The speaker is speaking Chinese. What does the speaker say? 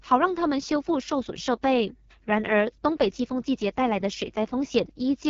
好让他们修复受损设备。然而，东北季风季节带来的水灾风险依旧